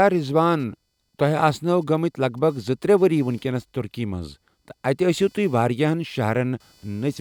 رضوان تُہۍ آسہِ نَو گمتۍ لگ بگ زٕ ترٚے ؤری ونکس ترکی منز تہٕ اتہِ ٲسو تُہۍ واریاہن شہرن نژۍمٕتۍ